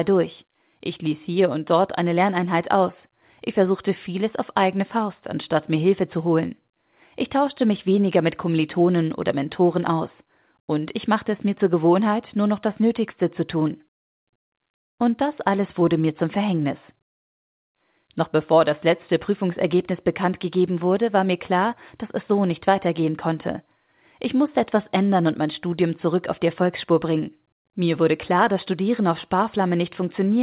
durch. Ich ließ hier und dort eine Lerneinheit aus. Ich versuchte vieles auf eigene Faust, anstatt mir Hilfe zu holen. Ich tauschte mich weniger mit Kommilitonen oder Mentoren aus. Und ich machte es mir zur Gewohnheit, nur noch das Nötigste zu tun. Und das alles wurde mir zum Verhängnis. Noch bevor das letzte Prüfungsergebnis bekannt gegeben wurde, war mir klar, dass es so nicht weitergehen konnte. Ich musste etwas ändern und mein Studium zurück auf die Erfolgsspur bringen. Mir wurde klar, dass Studieren auf Sparflamme nicht funktioniert,